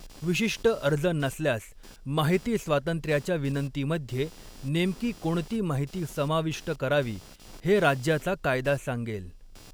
विशिष्ट अर्ज नसल्यास, माहिती स्वातंत्र्याच्या विनंतीमध्ये नेमकी कोणती माहिती समाविष्ट करावी हे राज्याचा कायदा सांगेल.